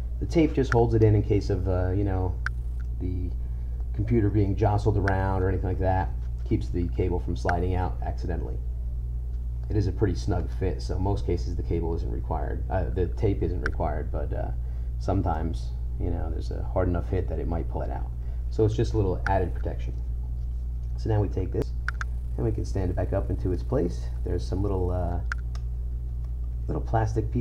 the tape just holds it in in case of uh, you know the computer being jostled around or anything like that keeps the cable from sliding out accidentally it is a pretty snug fit so most cases the cable isn't required uh, the tape isn't required but uh, sometimes you know, there's a hard enough hit that it might pull that out. So it's just a little added protection. So now we take this and we can stand it back up into its place. There's some little uh, little plastic